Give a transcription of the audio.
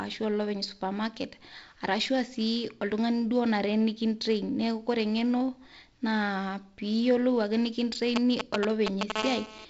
ashu olopeny supermarket arashu sii oltung'ani onare nikitrain. Neaku kore eng'eno naa pee iyiolou ake nikintraini olopeny esiai